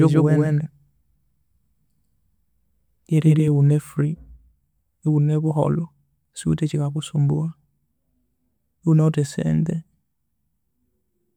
obuwene ryeribya iwune free buholho isiwuwithe ekikakusumbuwa iwunawithe esente